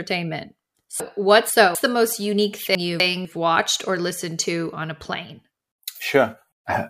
entertainment. So, what's the most unique thing you've watched or listened to on a plane? Sure. I